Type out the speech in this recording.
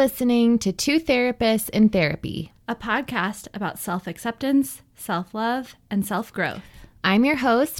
listening to Two Therapists in Therapy, a podcast about self acceptance, self love, and self growth. I'm your host,